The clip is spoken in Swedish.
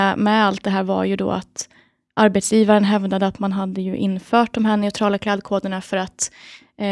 med, med allt det här var ju då att arbetsgivaren hävdade att man hade ju infört de här neutrala klädkoderna för att eh,